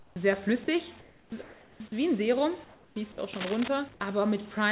sehr flüssig. Es ist, es ist wie ein Serum, liest auch schon runter. Aber mit